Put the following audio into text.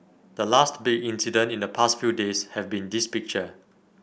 the last big incident in the past few days have been this picture